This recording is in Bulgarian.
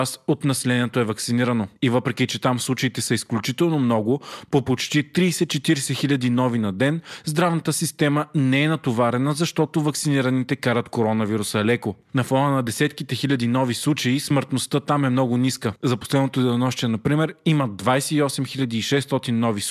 част от населението е вакцинирано. И въпреки, че там случаите са изключително много, по почти 30-40 хиляди нови на ден, здравната система не е натоварена, защото вакцинираните карат коронавируса леко. На фона на десетките хиляди нови случаи, смъртността там е много ниска. За последното денонощие, например, има 28 600 нови